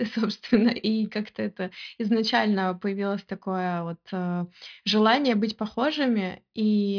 собственно, и как-то это изначально появилось такое вот э, желание быть похожими. И